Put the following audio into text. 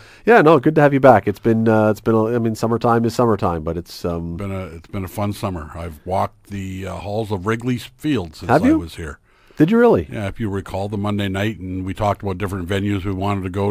yeah, no, good to have you back. It's been uh, it's been. A, I mean, summertime is summertime, but it's um, been a it's been a fun summer. I've walked the uh, halls of Wrigley Field since I was here. Did you really? Yeah, if you recall the Monday night, and we talked about different venues we wanted to go